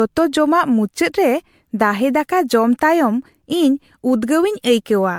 ᱡᱚᱛᱚ ᱡᱚᱢᱟᱜ ᱢᱩᱪᱟᱹᱫ ᱨᱮ ᱫᱟᱦᱮ ᱫᱟᱠᱟ ᱡᱚᱢ ᱛᱟᱭᱚᱢ ᱤᱧ ᱩᱫᱜᱟᱹᱣᱤᱧ ᱟᱹᱭᱠᱟᱹᱣᱟ